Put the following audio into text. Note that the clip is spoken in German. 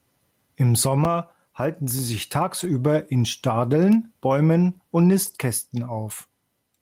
Im Sommer halten sie sich tagsüber in Stadeln, Bäumen und Nistkästen auf.